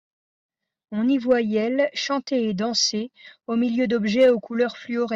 On y voit Yelle chanter et danser au milieu d'objets aux couleurs